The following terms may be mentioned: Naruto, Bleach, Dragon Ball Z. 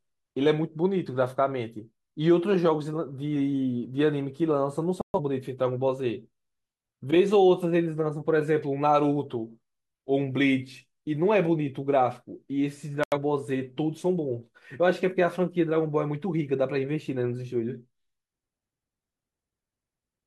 ele é muito bonito graficamente. E outros jogos de, de, de anime que lançam não são bonitos que Dragon Ball Z. Vez ou outra, eles lançam, por exemplo, um Naruto ou um Bleach, e não é bonito o gráfico. E esses Dragon Ball Z, todos são bons. Eu acho que é porque a franquia Dragon Ball é muito rica, dá pra investir, né, nos estúdios.